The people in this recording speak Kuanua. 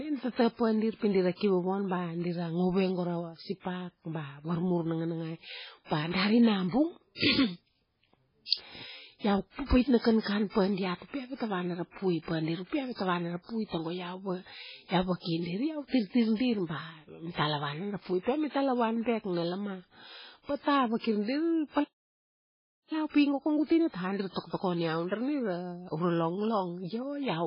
ina tata pa dir pi dira kivovon, ba dira ngove go ra sipak ba, varmur nanganangai, pa dari nabung, iau papait na kankan pa diat pi aveta vana rapui. Pa dir upi aveta vana rapui. Tago iau va, iau vaki dir iau tirtir dir ba, mitala vana rapui, pi amitla van bek na lama. Pata vakir dir pala upi go kaugu tinata. Dir tokotokone iau darni ra, aura longlong. Io, iau